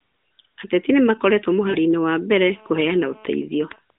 Ateti nĩmakoretwo mũharinĩ wa mbere kũheyana ũteithio